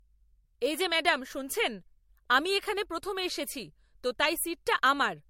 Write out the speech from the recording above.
এই যে ম্যাডাম শুনছেন, আমি এখানে প্রথমে এসেছি তো তাই সিটটা আমার!